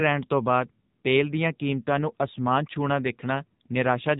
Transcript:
ਰਹਿਣ ਤੋਂ ਬਾਅਦ ਤੇਲ ਦੀਆਂ ਕੀਮਤਾਂ ਨੂੰ ਅਸਮਾਨ ਛੂਹਣਾ ਦੇਖਣਾ ਨਿਰਾਸ਼ਾਜਨਕ